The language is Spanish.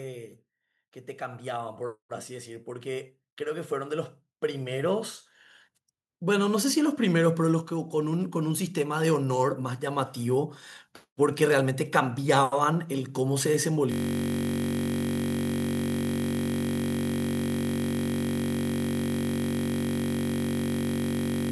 que, que te cambiaban, por así decir, porque creo que fueron de los primeros, bueno, no sé si los primeros, pero los que con un, con un sistema de honor más llamativo porque realmente cambiaban el cómo se desenvolvía